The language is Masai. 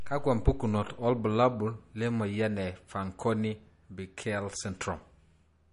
Kakwa mpukunot wobulabul lemoyian e Fanconi Bickel syndrome?